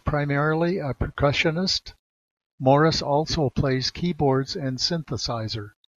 primarily a percussionist, Morris also plays keyboards and synthesizer.